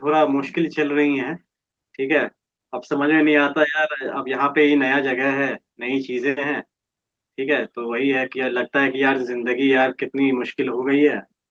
थोड़ा मुश्किल चल रही हैं ठीक है अब समझ में नहीं आता यार अब यहाँ पे ही नया जगह है नई चीजें हैं ठीक है तो वही है कि यार लगता है कि यार जिंदगी यार कितनी मुश्किल हो गई है